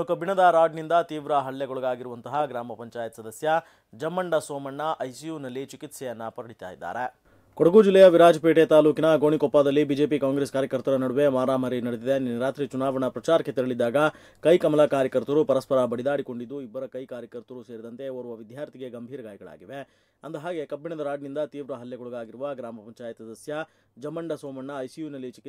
ಕಬ್ಬಿಣದ ರಾಡ್ನಿಂದ ತೀವ್ರ ಹಲ್ಲೆಗೊಳಗಾಗಿರುವಂತಹ ಗ್ರಾಮ ಪಂಚಾಯತ್ ಸದಸ್ಯ ಜಮ್ಮಂಡ ಸೋಮಣ್ಣ ಐಸಿಯುನಲ್ಲಿ ಚಿಕಿತ್ಸೆಯನ್ನು ಪಡೆಯುತ್ತಾ ಇದ್ದಾರೆ ಕೊಡಗು ಜಿಲ್ಲೆಯ ವಿರಾಜಪೇಟೆ ತಾಲೂಕಿನ ಗೋಣಿಕೊಪ್ಪದಲ್ಲಿ ಬಿಜೆಪಿ ಕಾಂಗ್ರೆಸ್ ಕಾರ್ಯಕರ್ತರ ನಡುವೆ ಮಾರಾಮಾರಿ ನಡೆದಿದೆ ನಿನ್ನೆ ರಾತ್ರಿ ಚುನಾವಣಾ ಪ್ರಚಾರಕ್ಕೆ ತೆರಳಿದಾಗ ಕೈ ಕಮಲ ಕಾರ್ಯಕರ್ತರು ಪರಸ್ಪರ ಬಡಿದಾಡಿಕೊಂಡಿದ್ದು ಇಬ್ಬರ ಕೈ ಕಾರ್ಯಕರ್ತರು ಸೇರಿದಂತೆ ಓರ್ವ ವಿದ್ಯಾರ್ಥಿಗೆ ಗಂಭೀರ ಗಾಯಗಳಾಗಿವೆ ಅಂದಹಾಗೆ ಕಬ್ಬಿಣದ ರಾಡ್ನಿಂದ ತೀವ್ರ ಹಲ್ಲೆಗೊಳಗಾಗಿರುವ ಗ್ರಾಮ ಪಂಚಾಯತ್ ಸದಸ್ಯ ಜಮಂಡ ಸೋಮಣ್ಣ ಐಸಿಯುನಲ್ಲಿ